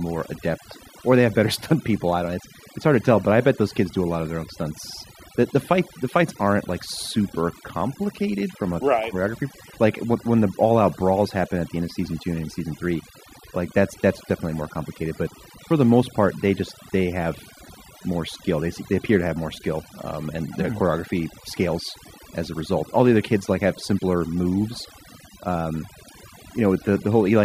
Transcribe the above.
more adept or they have better stunt people. I don't know. It's it's hard to tell, but I bet those kids do a lot of their own stunts. The, the fight the fights aren't like super complicated from a right. choreography. Like when, when the all out brawls happen at the end of season two and in season three, like that's that's definitely more complicated. But for the most part, they just they have more skill. They they appear to have more skill, um, and their mm-hmm. choreography scales as a result. All the other kids like have simpler moves. Um, you know, the the whole Eli